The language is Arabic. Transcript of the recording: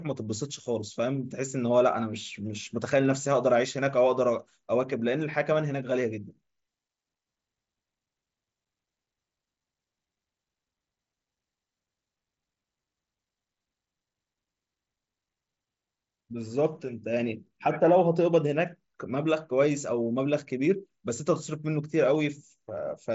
ما تتبسطش خالص فاهم تحس ان هو لا انا مش مش متخيل نفسي هقدر اعيش هناك او اقدر أ- اواكب لان الحياه كمان هناك غاليه جدا بالظبط انت يعني حتى لو هتقبض هناك مبلغ كويس او مبلغ كبير بس انت هتصرف منه كتير قوي في